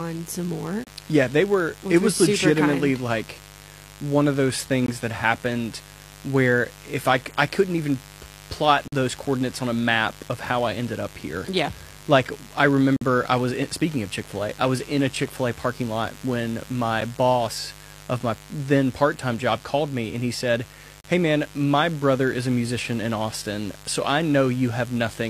on some more. Yeah, they were. It was, was legitimately like one of those things that happened where if I I couldn't even plot those coordinates on a map of how I ended up here. Yeah. Like I remember I was in, speaking of Chick-fil-A, I was in a Chick-fil-A parking lot when my boss of my then part time job called me and he said, Hey man, my brother is a musician in Austin, so I know you have nothing